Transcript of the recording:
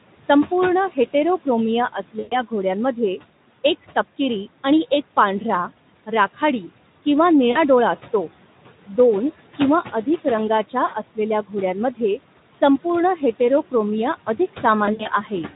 संपूर्ण हेटेरोक्रोमिया असलेल्या घोड्यांमध्ये एक तपकिरी आणि एक पांढरा, राखाडी किंवा निळा डोळा असतो, दोन किंवा अधिक रंगाच्या असलेल्या घोड्यांमध्ये संपूर्ण हेटेरोक्रोमिया अधिक सामान्य आहे.